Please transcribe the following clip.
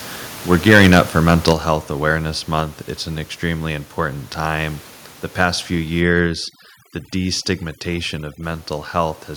We're gearing up for Mental Health Awareness Month. It's an extremely important time. The past few years, the destigmatization of mental health has